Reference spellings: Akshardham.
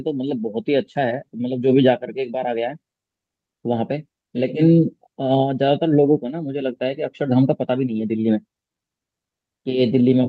तो मतलब बहुत ही अच्छा है मतलब जो भी जा करके एक बार आ गया है वहां पे लेकिन अ, ज्यादातर लोगों को ना मुझे लगता है कि अक्षरधाम का पता भी नहीं है दिल्ली में कि दिल्ली में